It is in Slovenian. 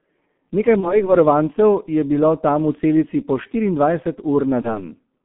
Nekaj varovancev je bilo tam v celici po štiriindvajset ur na dan.